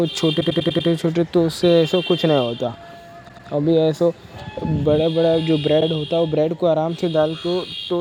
بڑے بڑے جو بریڈ ہوتے، وہ بریڈ کو آرام سے ڈال کے